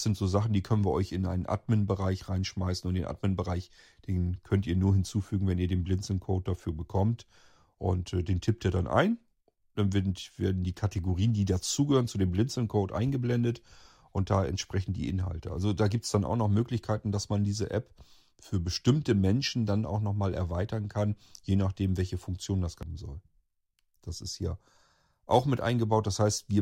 sind so Sachen, die können wir euch in einen Admin-Bereich reinschmeißen und den Admin-Bereich, den könnt ihr nur hinzufügen, wenn ihr den Blinzeln-Code dafür bekommt und äh, den tippt ihr dann ein. Dann werden, werden die Kategorien, die dazugehören, zu dem Blinzeln-Code eingeblendet und da entsprechen die Inhalte. Also da gibt's dann auch noch Möglichkeiten, dass man diese App für bestimmte Menschen dann auch nochmal erweitern kann, je nachdem, welche Funktion das bekommen soll. Das ist hier auch mit eingebaut. Das heißt, wir